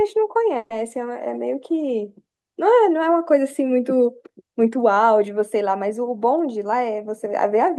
gente não conhece. É, é meio que. Não é, não é uma coisa assim muito, muito uau de você ir lá, mas o bom de lá é você é ver a